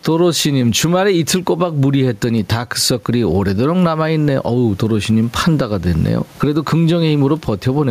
도로시님 주말에 이틀 꼬박 무리했더니 다크서클이 오래도록 남아있네. 어우 도로시님 판다가 됐네요. 그래도 긍정의 힘으로 버텨보내